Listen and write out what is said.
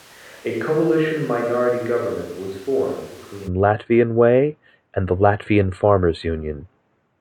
A coalition minority government was formed between Latvian Way and the Latvian Farmers' Union.